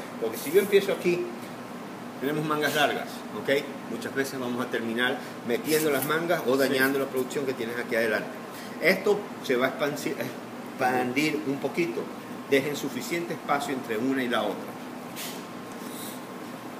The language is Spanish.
Porque si yo empiezo aquí, tenemos mangas largas, ¿ok? Muchas veces vamos a terminar metiendo las mangas o dañando la producción que tienes aquí adelante. Esto se va a expandir un poquito. Dejen suficiente espacio entre una y la otra.